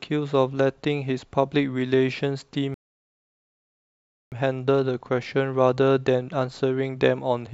accused of letting his public relations team handle the questions rather than answering them on